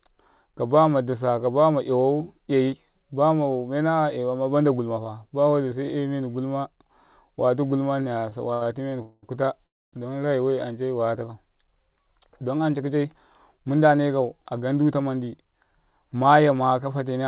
kaba madisa kabama ϓawau ϓai bama amma banda ɡuima wayata ɡuȉma hnoya wayati meri kuta dan rayuwai ance